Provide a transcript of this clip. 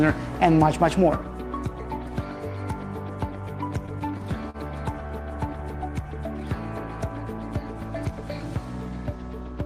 and much, much more.